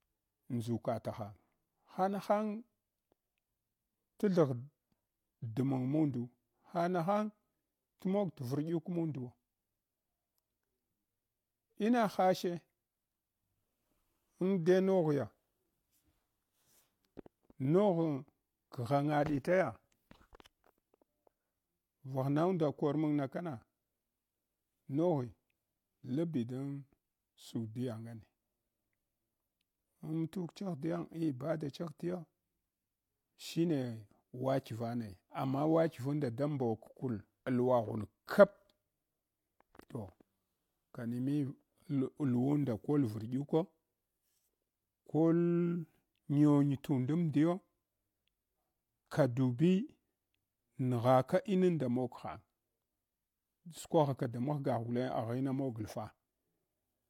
ndʒuka tahany ha na hang t’ thagh dmang mundu ha nahang t’ thagh t’ virdguk munduwo ina hashe indai noghiya nogho kghangaɗi taya vaghayaunda kor mangna kana noghi labi dang sudia ngane amtu kch ghdiya ambadach ghdiya shine wadgivane ya amma wadwunanda da mbokun luwaghun kap toh ka menu lu luwunda kol virdluko kol nyongn tundamdiyo ka dubi nghaka inunda moghang ʒkwaghaka da maghgagh gulenge aghina moglfa